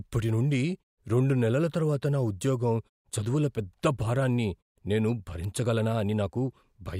ఇప్పటి నుండి రెండు నెలల తరువాత నా ఉద్యోగం, చదువుల పెద్ద భారాన్ని నేను భరించగలనా అని నాకు